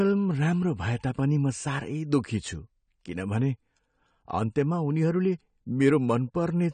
film राम्रो भएता पनि म साह्रै दुःखी छु किनभने अन्त्यमा उनीहरूले मेरो मनपर्ने